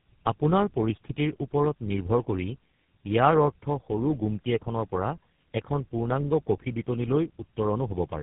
আপোনাৰ পৰিস্থিতিৰ ওপৰত নিৰ্ভৰ কৰি, ইয়াৰ অৰ্থ সৰু গুম্‌টি এখনৰ পৰা এখন পূৰ্ণাংগ কফি বিপনীলৈ উত্তৰণো হ'ব